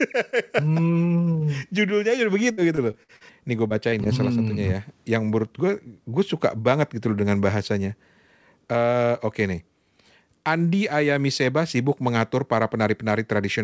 Hmm. Judulnya jadi begitu gitu loh. Ini gue bacain ya hmm. salah satunya ya. Yang menurut gue, gue suka banget gitu loh dengan bahasanya. Uh, Oke okay nih. Andi Ayami Seba sibuk mengatur para penari-penari tradisional